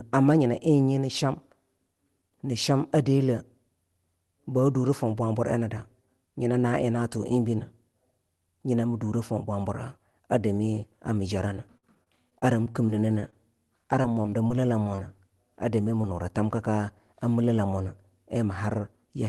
amma nyina en nyi ni shim a deleh ba duruh for bwa bur eni da nyina na en natu enbine nyina mi dureh foh bwa bur ena a dami a mii jarana aram kimnine ne ara mwanda mile lamuna a dami mi nura tamkaka a milela muna en mi har